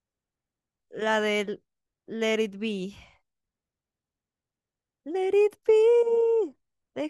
la del Let It Be. Let It Be,